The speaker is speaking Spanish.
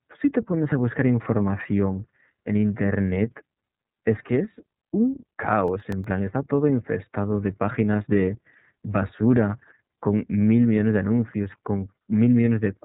tú sí te pones a buscar información en internet Es que es un caos, en plan, está todo infestado de páginas de basura con mil millones de anuncios, con mil millones de